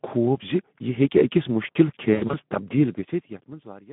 خوف زِ یہ ہیٚکہ أکس مشکل کھیلہ منز تبدیل گژھتھ یتھ منز واریاہ